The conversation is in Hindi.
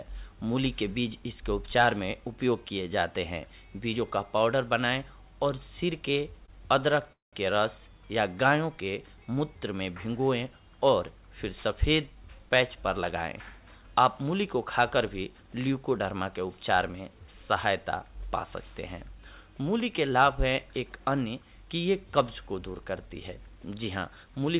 मूली के बीज इसके उपचार में उपयोग किए जाते हैं बीजों का पाउडर बनाएं और सिर के अदरक के रस या गायों के मूत्र में भिंगोएं और फिर सफ़ेद पैच पर लगाएं। आप मूली को खाकर भी ल्यूकोडर्मा के उपचार में सहायता पा सकते हैं मूली के लाभ हैं एक अन्य कि ये कब्ज को दूर करती है जी हाँ मूली